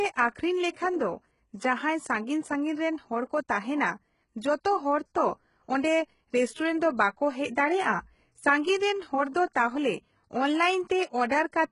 ᱟᱹᱠᱷᱨᱤᱧ ᱞᱮᱠᱷᱟᱱ ᱫᱚ ᱡᱟᱦᱟᱸᱭ ᱥᱟᱺᱜᱤᱧᱼᱥᱟᱺᱜᱤᱧ ᱨᱮᱱ ᱦᱚᱲ ᱠᱚ ᱛᱟᱦᱮᱱᱟ, ᱡᱚᱛᱚ ᱦᱚᱲ ᱛᱚ ᱚᱸᱰᱮ ᱨᱮᱥᱴᱩᱨᱮᱱᱴ ᱫᱚ ᱵᱟᱠᱚ ᱦᱮᱡ ᱫᱟᱲᱮᱭᱟᱜᱼᱟ, ᱥᱟᱺᱜᱤᱧ ᱨᱮᱱ ᱦᱚᱲ ᱫᱚ ᱛᱟᱦᱚᱞᱮ ᱚᱱᱞᱟᱭᱤᱱ ᱛᱮ ᱚᱨᱰᱟᱨ